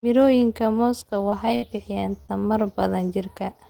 Mirooyinka muuska waxay bixiyaan tamar badan jidhka.